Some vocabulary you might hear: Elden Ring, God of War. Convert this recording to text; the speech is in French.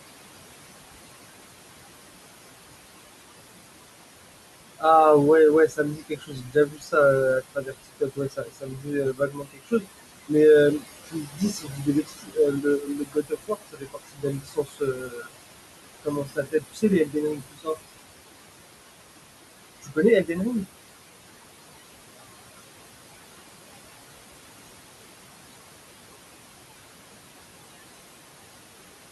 Ah ouais, ouais, ça me dit quelque chose. J'ai déjà vu ça euh, à travers TikTok. Ouais, ça, ça me dit euh, vaguement quelque chose. Mais euh, tu me dis si je dis des bêtises, euh, le, le God of War, ça fait partie de la licence. euh, comment ça s'appelle? Tu sais, les Elden Ring, tout ça. Tu connais Elden Ring?